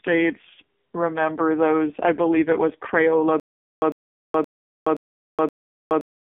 states remember those i believe it was crayola